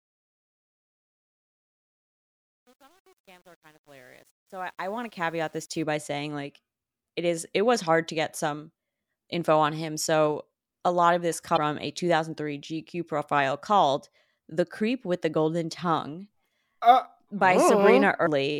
himself. Oh my god, he made it himself. Yes. So some of his scams are kind of hilarious. So I, I want to caveat this too by saying like it is it was hard to get some info on him. So a lot of this comes from a 2003 GQ profile called "The Creep with the Golden Tongue" uh, by oh. Sabrina Erdely,